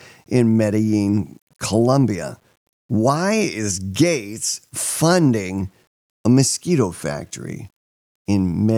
in Medellin, Colombia. Why is Gates funding a mosquito factory in